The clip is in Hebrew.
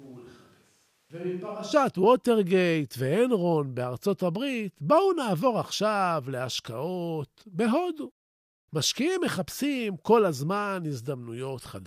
לחפש. ומפרשת ווטרגייט ואנרון בארצות הברית, בואו נעבור עכשיו להשקעות בהודו. משקיעים מחפשים כל הזמן הזדמנויות